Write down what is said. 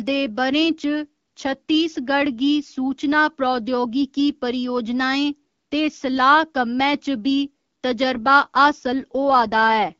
दे ब'रें च, छत्तीसगढ़ गी सूचना प्रौद्योगिकी परियोजनाएं ते सलाह् कम्मै च बी तर्जबा हासल होआ दा ऐ।